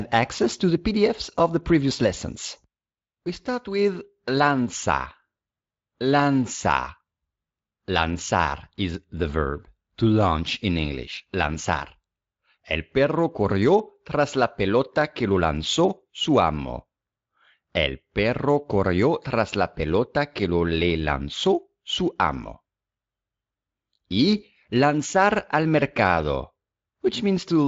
access to the PDFs of the previous lessons. We start with lanza. Lanza. Lanzar is the verb to launch in English. Lanzar. El perro corrió tras la pelota que lo lanzó su amo. El perro corrió tras la pelota que lo le lanzó su amo. Y lanzar al mercado which means to